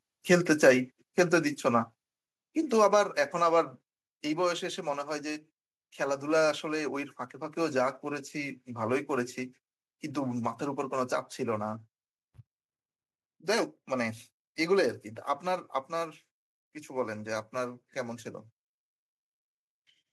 খেলতে চাই খেলতে দিচ্ছ না কিন্তু আবার এখন আবার এই বয়সে এসে মনে হয় যে খেলাধুলা আসলে ওই ফাঁকে ফাঁকেও যা করেছি ভালোই করেছি কিন্তু মাথার উপর কোনো চাপ ছিল না যাই হোক মানে এগুলোই আর কি আপনার আপনার কিছু বলেন যে আপনার কেমন ছিল